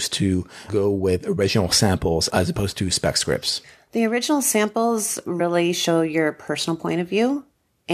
to go with original samples as opposed to spec scripts? The original samples really show your personal point of view